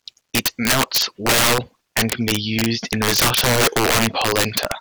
It melts well, and can be used in risotto or on polenta.